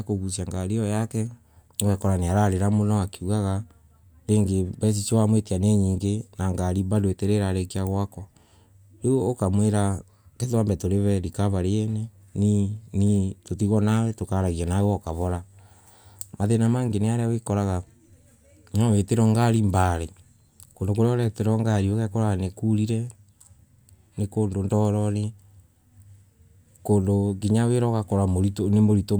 kugusia io yake ugakora niararira muno ati mbeca icio wamwitia ni nyigay na ngari bado itirarikia gwaku riu ukamwira ke twambe turive recovery tutigwe nawe tukaria nawe o kavora, mathina mangay ni maria ukoraga nwawitirwe ngari mbare kundo kurio urotarwo ngari ugakora nikurire ni kundo ndorori kondo nginya ugakora wira ni murito